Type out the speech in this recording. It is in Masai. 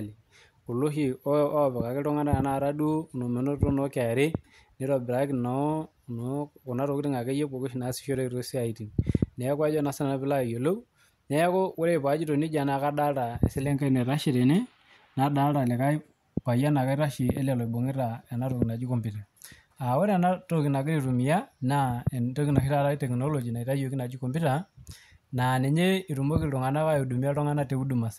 kulo oshi opikaki iltung'ana menotito noo KRA nitobiraki Kuna tokitin akeyie pookin nasishoreki too siatin neeku ore pee ajoito nejia kadolita ee selenkei naitosho tene nadolita likae payian oitashe ele likae oibungita kompita ore ena toki nagira aitumia naa entoki etekinoloji[naitowuoki naaji kompita naa ninye etumoki iltung'ana aidumiakinye iltung'ana tee huduma